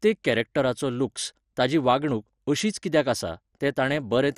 कॅरॅक्टराचो looks, ताची वागणूक अशीच कित्याक आसा, तें ताणें बरे